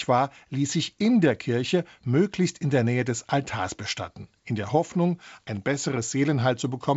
war, ließ sich in der Kirche, möglichst in der Nähe des Altars bestatten, in der Hoffnung, ein besseres Seelenheil zu bekommen